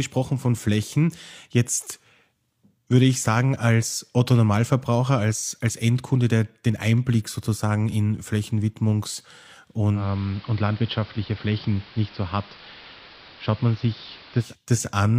gesprochen, von Flächen. Jetzt würde ich sagen, als Otto Normalverbraucher, als, als Endkunde, der den Einblick sozusagen in Flächenwidmungs- und, ähm, und landwirtschaftliche Flächen nicht so hat, schaut man sich das an,